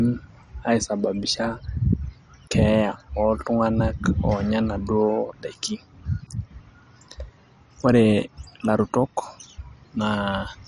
aisababisha keeya oltung'anak oonya inaduo daiki. Oore ilaturok naa